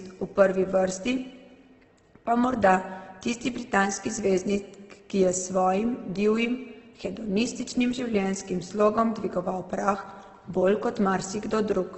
v prvi vrsti pa morda tisti britanski zvezdnik, ki je s svojim divjim, hedonističnim življenjskim slogom dvigoval prah bolj kot marsikdo drug.